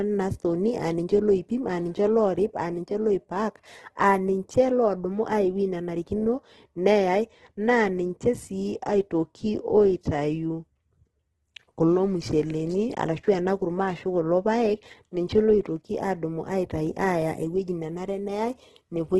tonena stooni aa ninche loipim , aa ninche lorip , ninche loipak , aa ninche lodumu aya ewuei nenarikino neyay naa niche sii aitoki oitayu kulo musheleni , arashu ena kurma arashu kulo paek loitoki adumu aya ewueji nenare neyay , nepuoi